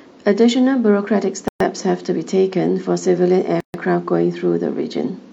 additional bureaucratic steps have to be taken for civilian aircraft going through the region